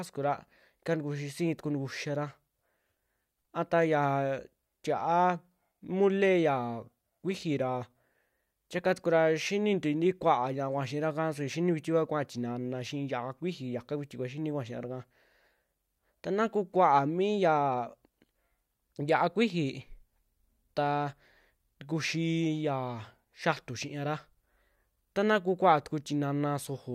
kasutukura ika ntuxii si'i tuku ntukuxiara, a taa xaa tia'a mole ya kuixii ra tiaka tukura xinitui nti kua'a ña'a kuaa xiraka su xaa xiini kuiti kua kua'a tinana xii yia'a kuyixii yaka kuiti kua xinii kuaa xiira ika, ta naa kukuaa mia yaa yia'a kuiji taa kuxii yaa xiatuu chiñara ta naa kukuaa tuku tinana sojoo